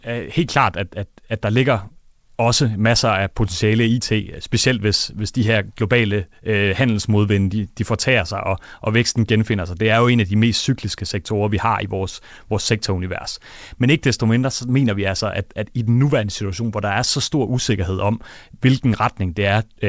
er helt klart, at, at, at der ligger også masser af potentiale i IT, specielt hvis, hvis de her globale øh, handelsmodvinde de, de fortager sig, og, og væksten genfinder sig. Det er jo en af de mest cykliske sektorer, vi har i vores, vores sektorunivers. Men ikke desto mindre så mener vi altså, at, at i den nuværende situation, hvor der er så stor usikkerhed om, hvilken retning det er,